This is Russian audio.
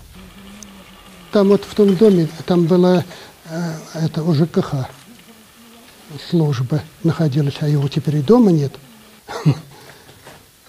Там вот в том доме, там была э, это ОЖКХ служба находилась, а его теперь и дома нет.